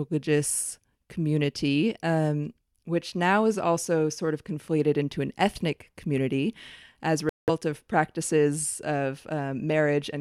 religious community, um, which now is also sort of conflated into an ethnic community as a result of practices of um, marriage and